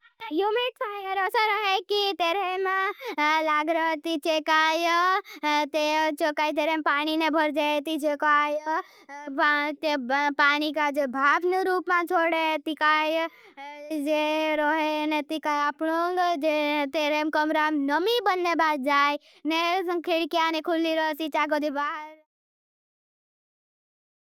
यूमीट पायर अच्छा रहे की तेरेम लाग रहती। चेकाई तेरेम पानी ने भर जेती चेकाई। पानी का जो भापन रूप मा छोड़ेती काई जे रहे। ने ती काई आपनोंग जे तेरेम कमराम नमी बनने बाजाई ने खिड़कियाने खुली रहती चा कदी बाहर कदी कर्मी ना विंचनी